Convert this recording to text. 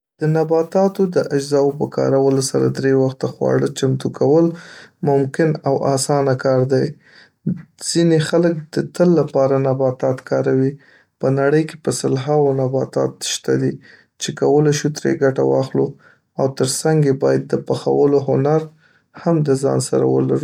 د نباتاتو د اجزاو په کارولو سره درې وخته خواړه چمتو کول ممکن او اسانه کار دی. ځیني خلک د تل لپاره نباتات کاروي. په نړۍ کې په سلهاوو نباتات شته دي چې کولای شو ترې ګټه واخلو او ترڅنګ یې باید د پخولو هنر هم د ځان سره ولر